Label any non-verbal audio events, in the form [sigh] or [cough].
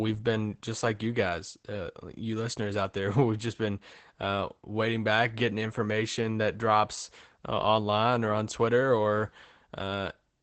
we've been just like you guys, uh, you listeners out there, [laughs] we've just been uh, waiting back, getting information that drops uh, online or on Twitter or uh,